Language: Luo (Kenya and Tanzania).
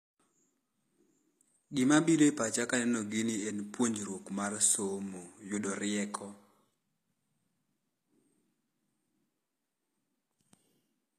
Gima biro e pacha ka aneno gini en puonjruok mar somo, yudo rieko.